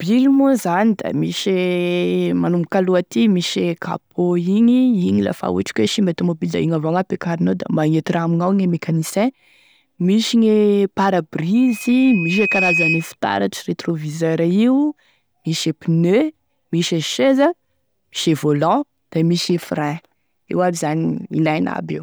moa zany da misy manomboky aloha aty misy e capot igny igny la fa ohatry ka hoe simba e tômôbilo da igny avao gn'ampekarinao da magnenty raha amiganao gne mécanicien misy gne parabrise misy e karazane fitaratry e rétroviseur io misy e pneu misy e seza misy e volant da misy e frein io aby zany ilainy aby io.